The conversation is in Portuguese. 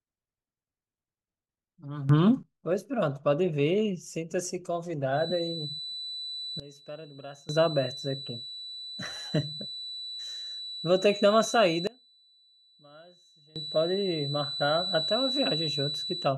Uhum. Pois pronto, pode vir, sinta-se convidada e na espera de braços abertos aqui. Vou ter que dar uma saída, mas a gente pode marcar até uma viagem juntos, que tal?